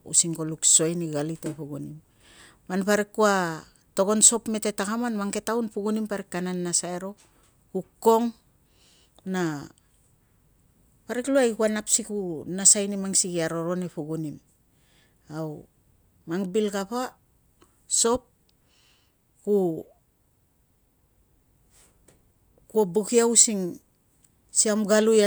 using ko luk suai ani galit e pukunim. Man parik kua togon sop mete takaman, mang ke taun pukunim parik ka nanasai aro. Ku kong, na parik luai kua nap si nasai ni mang sikei a roron e pukunim. Au mang bil kapa sop kuo buk ia usiing si kam galui